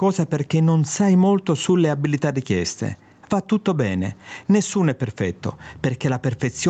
qualcosa perché non sai molto sulle abilità richieste. Va tutto bene, nessuno è perfetto, perché la perfezione